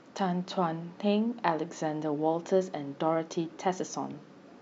Tan Thuan Heng Alexander Wolters and Dorothy Tessensohn